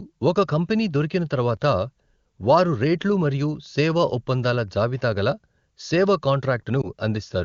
ఒక కంపెనీ దొరికిన తర్వాత, వారు రేట్లు మరియు సేవా ఒప్పందాల జాబితాగల సేవ కాంట్రాక్టును అందిస్తారు.